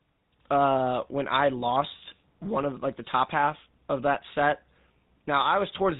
uh when I lost one of like the top half of that set. Now, I was towards